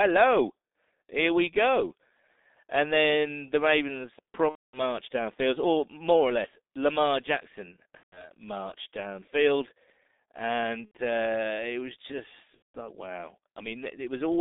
hello. Here we go. And then the Ravens promptly marched downfield, or more or less, Lamar Jackson marched downfield and uh, it was just like wow. I mean, it was always